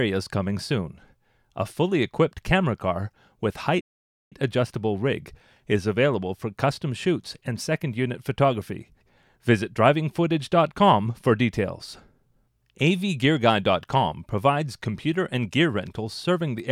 areas coming soon. A fully equipped camera car with height adjustable rig is available for custom shoots and second unit photography. Visit drivingfootage.com for details. Avgearguide.com provides computer and gear rentals serving the